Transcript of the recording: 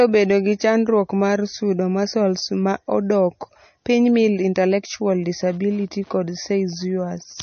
bedo gi chandruok mar sudo, muscles maa odok pinymild intellectual disabilitykod seizures